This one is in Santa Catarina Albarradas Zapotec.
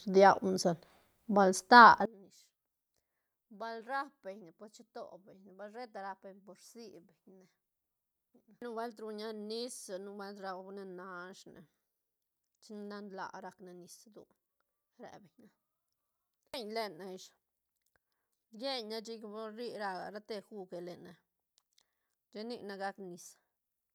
rdiau sec bal stal ne ish bal rap beñ ne pues chito beñ ne bal sheta rap beñ por rsi beñ ne nubuelt ruña nis nubuelt rahuane nash ne chin nan laa rac ne nis rdu re beñ ne lene ish yeñne chic ba rri ra- ra te juge lene, chic nic ne gac nis